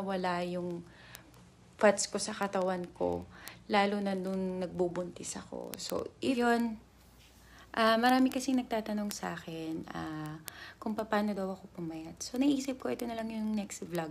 nawala yung fats ko sa katawan ko, lalo na nung nagbubuntis ako. So, if yun, Uh, marami kasi nagtatanong sa akin uh, kung paano daw ako pumayat. So naisip ko ito na lang yung next vlog